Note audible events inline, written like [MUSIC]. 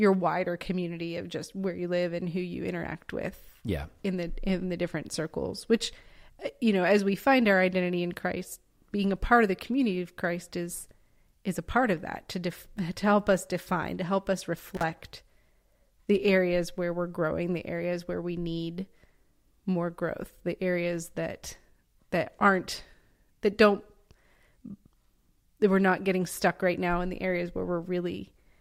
your wider community of just where you live and who you interact with yeah in the in the different circles which uh, you know as we find our identity in christ being a part of the community of christ is is a part of that to def- [LAUGHS] to help us define to help us reflect the areas where we're growing the areas where we need more growth the areas that that aren't that don't that we're not getting stuck right now in the areas where we're really